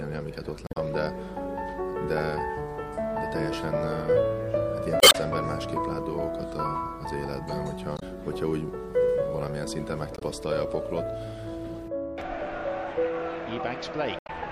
amiket ott láttam, de, de, de teljesen hát ilyenkor az ember másképp lát dolgokat az életben, hogyha, hogyha úgy valamilyen szinten megtapasztalja a poklot. E-Banks Blake